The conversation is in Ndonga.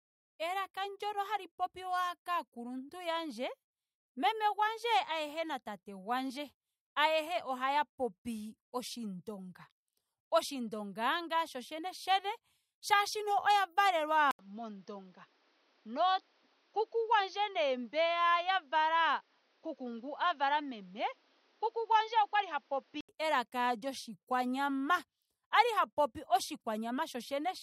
Elaka ndyono hali popiwa kaakuluntu yandje meme gwandje ayehe na tate gwandje ayehe ohaya popi oshindonga. Oshindonga nga shoshene shene molwaashoka oya valelwa mondonga. Nookuku nee gwandje mbeya ya vala kuku ngu vala meme. kuku gwandje okwali ha popi elaka lyoshikwanyama. Kwali ha popi oshikwanyama shoshene